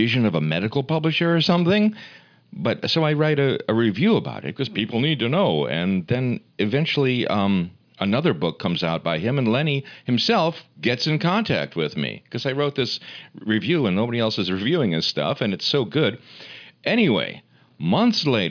division of a medical publisher or something. But so I write a, a review about it because people need to know. And then eventually, um, another book comes out by him, and Lenny himself gets in contact with me because I wrote this review and nobody else is reviewing his stuff, and it's so good. Anyway, months later,